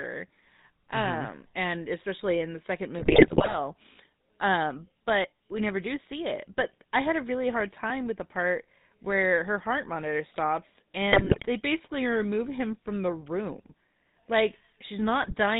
Mm-hmm. Um, and especially in the second movie as well. Um, but we never do see it. But I had a really hard time with the part where her heart monitor stops and they basically remove him from the room. Like, she's not dying